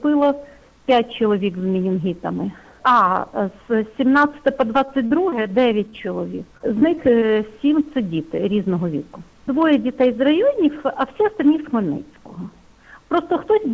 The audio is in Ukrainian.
поступило 5 чоловік з мінінгітами, а е, з 17 по 22 9 чоловік. З них 7 е, – це діти різного віку. Двоє дітей з районів, а всі останні з Хмельницького. Просто хтось